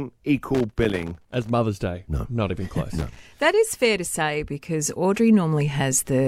equal billing as Mother's Day. No, not even close. no, that is fair to say because Audrey normally has the,